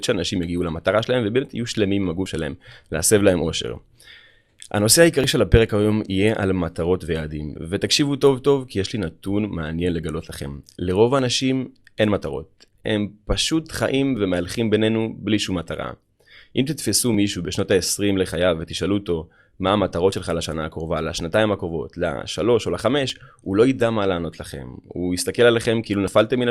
שאנשים יגיעו למטרה שלהם, ובאמת יהיו שלמים עם הגוף שלהם, להסב להם אושר. הנושא העיקרי של הפרק היום יהיה על מטרות ויעדים, ותקשיבו טוב טוב, כי יש לי נתון מעניין לגלות לכם. לרוב האנשים אין מטרות. הם פשוט חיים ומהלכים בינינו בלי שום מטרה. אם תתפסו מישהו בשנות ה-20 לחייו ותשאלו אותו, מה המטרות שלך לשנה הקרובה, לשנתיים הקרובות, לשלוש או לחמש, הוא לא ידע מה לענות לכם. הוא יסתכל עליכם כאילו נפלתם מן